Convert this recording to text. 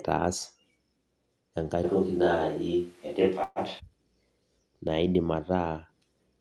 aitaas naji enkae toki etipat naidim ataa